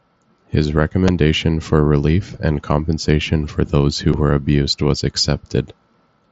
His recommendation for relief and compensation for those who were abused was accepted.